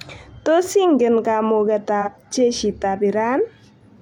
Tos ingen kamuketab jeshitab Iran?